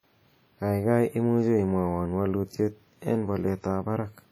gaigai imuche imwowon wolutiet en bolet ab barak